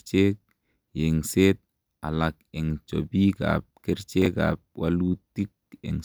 kerichek, yengset ,alak en chobiik ab kerichek ak walutik en